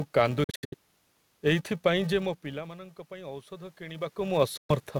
କାନ୍ଦୁଛି, ଏଇଥି ପାଇଁ ଯେ ମୋ ପିଲାମାନଙ୍କ ପାଇଁ ଔଷଧ କିଣିବାକୁ ମୁଁ ଅସମର୍ଥ।